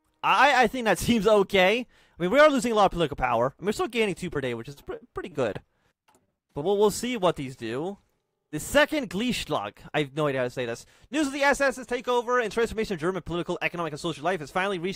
I, I think that seems okay. I mean, we are losing a lot of political power. I mean, we're still gaining two per day, which is pr pretty good. But we'll, we'll see what these do. The second Gleischlag, I have no idea how to say this, news of the SS's takeover and transformation of German political, economic, and social life has finally reached